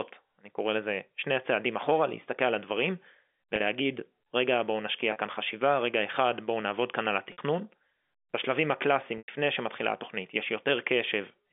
אני קורא לזה שני הצעדים אחורה, להסתכל על הדברים ולהגיד, רגע בואו נשקיע כאן חשיבה, רגע אחד בואו נעבוד כאן על התכנון. בשלבים הקלאסיים לפני שמתחילה התוכנית יש יותר קשב uh,